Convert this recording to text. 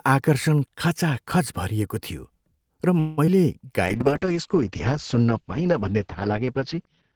आकर्षण खचाखच भरिएको थियो, र मैले गाइडबाट यसको इतिहास सुन्न पाइनँ भन्ने थाहा लागेपछि